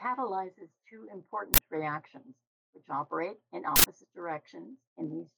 catalyzes two important reactions, which operate in opposite directions in these